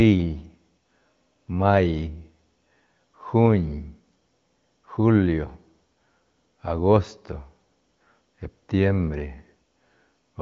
bril may juin julio agosto septiembre